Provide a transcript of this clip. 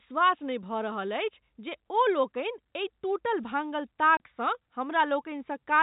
विश्वास नहि भऽ रहल अछि जे ओ लोकनि एहि टूटल भांगल ताकसँ हमरा लोकनिसँ काज